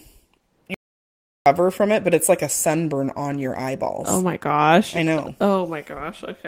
you recover from it, but it's like a sunburn on your eyeballs. Oh my gosh. I know. Oh my gosh. Okay.